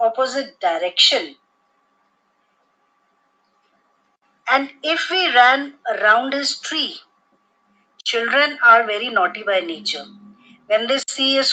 opposite direction. And if we ran around his tree, children are very naughty by nature. When they see a